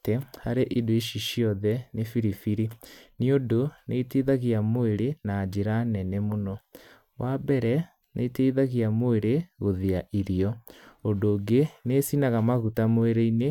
harĩ indo ici ciothe, nĩ biribiri. Nĩ ũndũ, nĩ iteithagia mwĩrĩ na njĩra nene mũno. Wa mbere, nĩ iteithagia mwĩrĩ gũthĩa irio, ũndũ ũngĩ, nĩ ĩcinaga maguta mwĩrĩ-inĩ,